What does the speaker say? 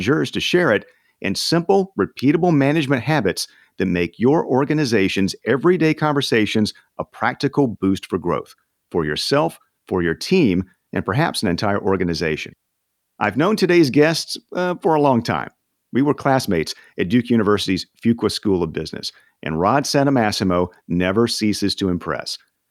to share it, and simple, repeatable management habits that make your organization's everyday conversations a practical boost for growth for yourself, for your team, and perhaps an entire organization. I've known today's guests uh, for a long time. We were classmates at Duke University's Fuqua School of Business, and Rod Santomassimo never ceases to impress.